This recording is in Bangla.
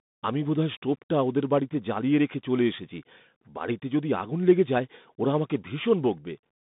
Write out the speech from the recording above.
আমি বোধহয় স্টোভটা ওদের বাড়িতে জ্বালিয়ে রেখে চলে এসেছি। বাড়িতে যদি আগুন লেগে যায় ওরা আমাকে ভীষণ বকবে।